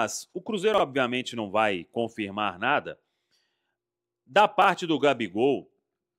o Cruzeiro, obviamente, não vai confirmar nada. Da parte do Gabigol,